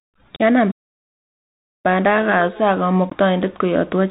Kianam banda akasaa Kamuktaindet koyatwo